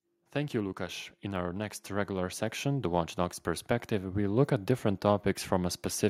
Thank you, Lukáš. In our next regular section, The Watchdog's Perspective, we look at different topics from a specific